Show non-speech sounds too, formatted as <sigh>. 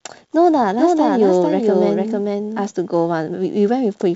<noise> no lah last time you recommend us to go one we we went with pui